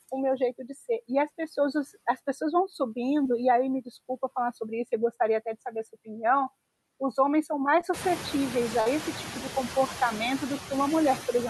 o meu jeito de ser. E as pessoas, as pessoas vão subindo, e aí me desculpa falar sobre isso, eu gostaria até de saber a sua opinião. Os homens são mais suscetíveis a esse tipo de comportamento do que uma mulher, por exemplo.